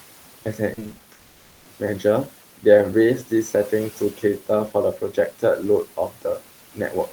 as an measure they have raised this setting to cater for the projected load of the network